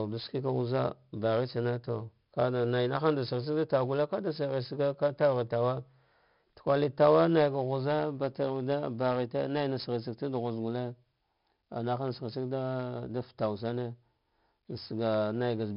badulo ske ka wuze baghe tsane to kada nai nahna ɗa shighe sagɗa laugulle to ka taura tawa tuka lete tauwa naiga ghize batarwude paghete naina shigte ɗa hipe gulle anahna shigh sagi ɗa fate tau sane safe nauga